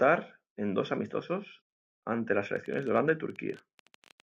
anotar en dos amistosos ante las selecciones de Holanda y Turquía.